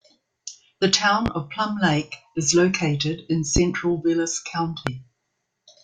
The Town of Plum Lake is located in central Vilas County.